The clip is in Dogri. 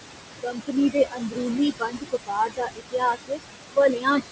कंपनी दे अंदरूनी बन्ज बपार दा इतिहास भलेआं